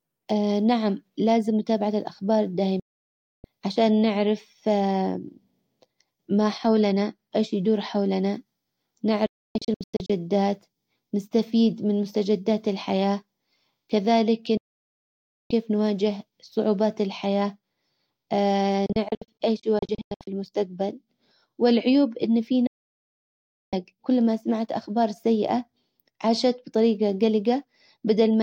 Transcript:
نعم لازم متابعة الاخبار دايما عشان نعرف ما حولنا ايش يدور حولنا نعرف ايش المستجدات نستفيد من مستجدات الحياة كذلك ان كيف نواجه صعوبات الحياة نعرف ايش يواجهنا في المستقبل والعيوب ان في كل ما سمعت اخبار سيئة عاشت بطريجة جلجة بدل ما